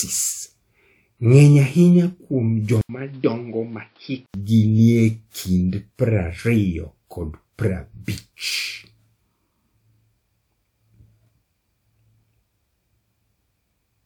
nge'ny ahinya kuom joma dongo ma hikgi nie kind 20 kod 50.